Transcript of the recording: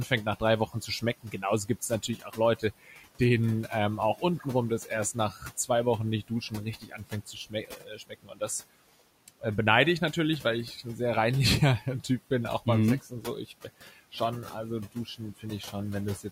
anfängt, nach drei Wochen zu schmecken. Genauso gibt es natürlich auch Leute, denen ähm, auch untenrum das erst nach zwei Wochen nicht duschen richtig anfängt zu schme äh, schmecken. Und das äh, beneide ich natürlich, weil ich ein sehr reinlicher Typ bin, auch beim mhm. Sex und so. Ich schon, also duschen finde ich schon, wenn das